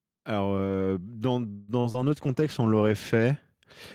Alors, dans, dans, un autre contexte, on l'aurait fait,